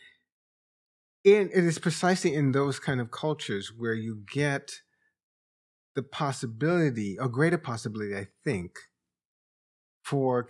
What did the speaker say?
In, it is precisely in those kind of cultures where you get the possibility, a greater possibility, I think, for